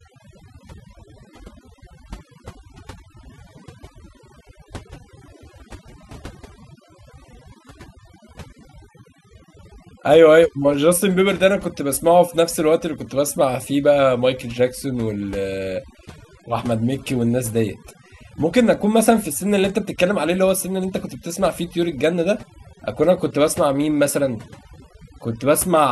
ايوه ايوه ما جاستن بيبر ده انا كنت بسمعه في نفس الوقت اللي كنت بسمع فيه بقى مايكل جاكسون وال واحمد مكي والناس ديت ممكن اكون مثلا في السن اللي انت بتتكلم عليه اللي هو السن اللي انت كنت بتسمع فيه طيور الجنه ده اكون انا كنت بسمع مين مثلا كنت بسمع